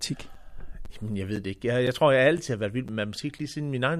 matematik? Jamen, jeg ved det ikke. Jeg, jeg tror, jeg altid har været vild med musik, lige siden min egen